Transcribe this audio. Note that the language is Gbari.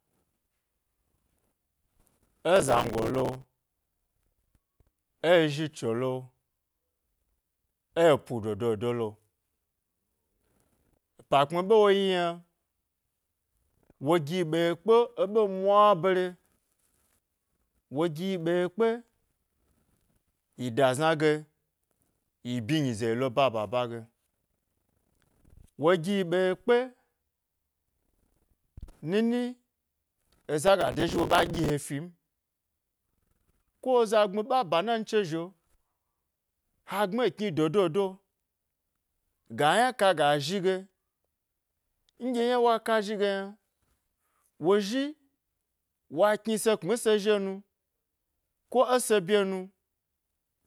e zango lo ė ė zhi tso lo, epu dododolo, pa kpmi ɓe wo yi yna, wogi ɓe ye kpe eɓe mwa bare, wogiyi ɓaye kpe yi da zna ga, yi bi nyi ze yi lo bababa ge. Wo giyi ɓe yekpe, nini, eza ga de zhi wo ba ɗyi he fin, ko eza gbmi ɓa banandu zhio ha gbmi ekni dododo, ga yna ka ga zhi ge, nɗye yna wa ka zhi ge yna wo zhi wa knise kpmi ese zhio, nu ko ese bye nu